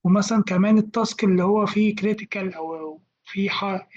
ومثلا كمان التاسك اللي هو فيه كريتيكال أو أو فيه ح...